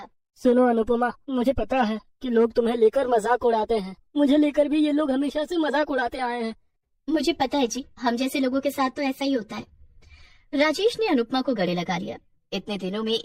सुनो अनुपमा मुझे पता है कि लोग तुम्हें लेकर मजाक उड़ाते हैं मुझे लेकर भी ये लोग हमेशा से मजाक उड़ाते आए हैं मुझे पता है जी हम जैसे लोगों के साथ तो ऐसा ही होता है राजेश ने अनुपमा को गले लगा लिया इतने दिनों में